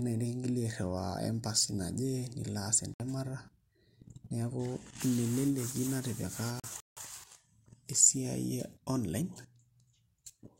naai nikingili airriwaa embasy naje nilo aas entemata neeku ina eleleki natipika esiai e online